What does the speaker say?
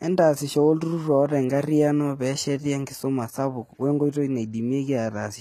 Entaasisho wolturrurr oota enkarriyano peesheti enkisuma sapuk wenkoitoi naidimieki aatasishore.